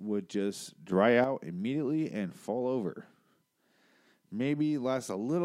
would just dry out immediately and fall over. Maybe last a little